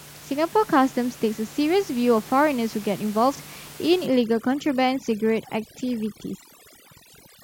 Singapore Customs takes a serious view foreigners to get involved in illegal contraband cigarette activities